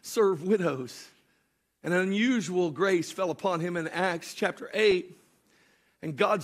serve widows. An unusual grace fell upon him in Acts chapter 8, and God's